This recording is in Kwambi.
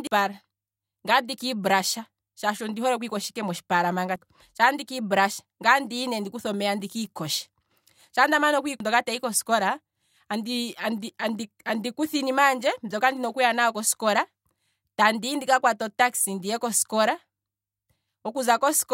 ndiikosho motshipala, ngaye otandi ka i brush, shaashi ondoole okwiikosha ike motshipala manga penduka, ngaye tandi ka i brush ngaa tehi ne ndikuthe omeya ndiki koshe, sha ndamana okwiikosha ndoka tehi kosikola, andi andi andi andikutha iinima yandje mbyoka tehi nayo kosikola, tehi ndika kwate o taxi ndihe kosikola, okuza kosikola.